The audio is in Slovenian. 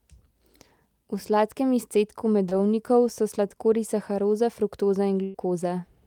V sladkem izcedku medovnikov so sladkorji saharoza, fruktoza in glukoza.